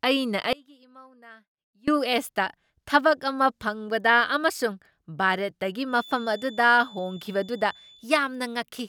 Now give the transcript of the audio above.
ꯑꯩꯅ ꯑꯩꯒꯤ U. S. ꯇ ꯊꯕꯛ ꯑꯃ ꯐꯪꯕꯗ ꯑꯃꯁꯨꯡ ꯚꯥꯔꯠꯇꯒꯤ ꯃꯐꯝ ꯑꯗꯨꯗ ꯍꯣꯡꯈꯤꯕꯗꯨꯗ ꯌꯥꯝꯅ ꯉꯛꯈꯤ꯫